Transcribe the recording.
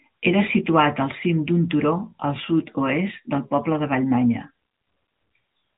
Era situat al cim d'un turó al sud-oest del poble de Vallmanya.